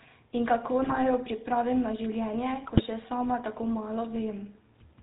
In kako naj jo pripravim na življenje, ko še sama tako malo vem?